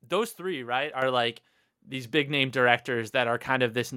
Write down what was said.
those three, right, are like these big name directors that are kind of this